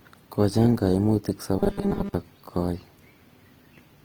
Kochang' kaimutik saparit notok koy